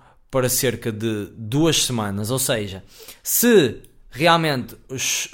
para cerca de duas semanas, ou seja, se realmente os,